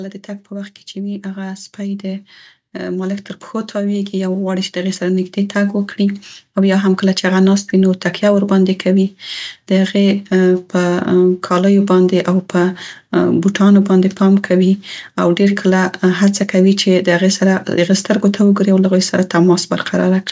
کله د تګ په وخت کې چې وي هغه سپی د مالک تر پښو تاویګي او غواړي چې د هغې سره نیږدې تګ وکړي او یا هم کله چې بوټانو باندې پام کوي او ډیر کله هڅه کوي چې د هغوی سره، د هغې سترګو ته وګوري. په کالیو باندې او په هغه ناست وي نو تکیه ورباندې کوي، د هغې او له هغوی سره تماس برقراره